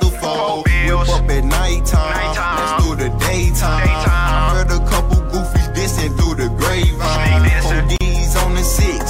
the fold. Whip up at nighttime, let's do the daytime. I heard a couple goofies dissing through